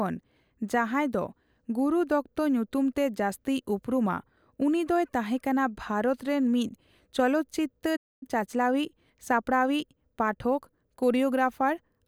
ᱡᱟᱦᱟᱸᱭ ᱫᱚ ᱜᱩᱨᱩ ᱫᱚᱛᱛᱚ ᱧᱩᱛᱩᱢ ᱛᱮ ᱡᱟᱹᱥᱛᱤᱭ ᱩᱯᱨᱩᱢᱟ, ᱩᱱᱤᱫᱚᱭ ᱛᱟᱦᱮᱸ ᱠᱟᱱᱟ ᱵᱷᱟᱨᱚᱛ ᱨᱮᱱ ᱢᱤᱫ ᱪᱚᱞᱚᱛᱪᱤᱛᱟᱹᱨ ᱪᱟᱪᱞᱟᱣᱤᱡ, ᱥᱟᱯᱲᱟᱣᱤᱡ, ᱯᱟᱴᱷᱚᱠ, ᱠᱳᱨᱤᱭᱳᱜᱨᱟᱯᱷᱟᱨ